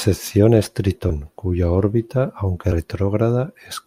excepción es Tritón, cuya órbita, aunque retrógrada, es